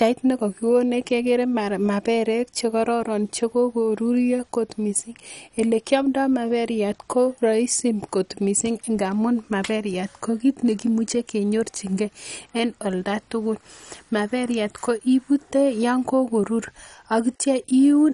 nekokikonech kekere maperek chekororon chekokoruiyo kot missing elekiomdoo maperiat ko roisi kot missing amun maperiat ko kit nekimuche kenyorchigee en oldatugul maperiat ko ibute yan kokorur ak itya iun